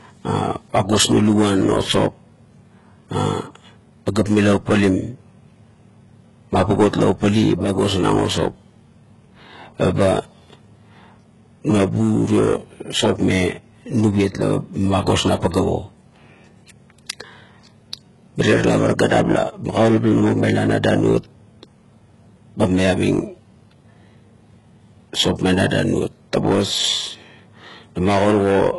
agosnang luguan o sop, pagap mila papalim. mapaga la papali ba agosnang o sop, eba nabun urie sop meba magosnang pagap o. Mirie ra lap ara ganam la magaulap la namo mela na danuot, ba miaving sop mena danuot. sapos leba karuk o.